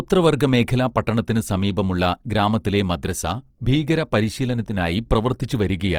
ഗോത്ര വർഗ മേഖലാ പട്ടണത്തിനു സമീപമുള്ള ഗ്രാമത്തിലെ മദ്രസ ഭീകരപരിശീലനത്തിനായി പ്രവർത്തിച്ചു വരികയായിരുന്നു